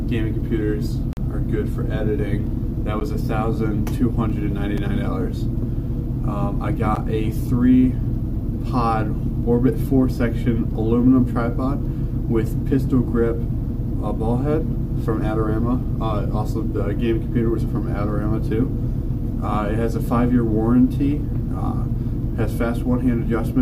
Gaming computers are good for editing. That was $1,299. Um, I got a three pod Orbit 4 section aluminum tripod with pistol grip uh, ball head from Adorama. Uh, also, the game computer was from Adorama too. Uh, it has a five-year warranty. Uh, has fast one-hand adjustments.